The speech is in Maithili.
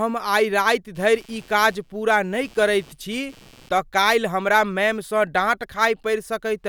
हम आइ राति धरि ई काज पूरा नहि करैत छी तऽ काल्हि हमरा मैमसँ डाँट खाय पड़ि सकैत